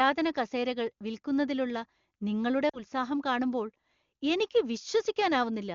പുരാതന കസേരകൾ വിൽക്കുന്നതിലുള്ള നിങ്ങളുടെ ഉത്സാഹം കാണുമ്പോൾ എനിക്ക് വിശ്വസിക്കാനാവുന്നില്ല.